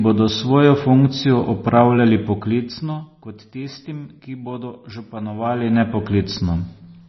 bodo svojo funkcijo opravljali poklicno, kot tistim, ki bodo županovali nepoklicno.